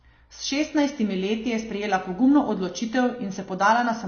S šestnajstimi leti je sprejela pogumno odločitev in se podala na